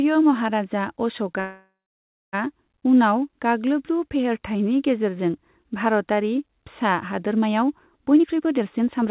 महाराजा अश'कआ उनाव गाग्लोबलु फेहेरथाइनि गेजेरजों भारतारि फिसा हादोरमायाव बयनिख्रुइबो देरसिन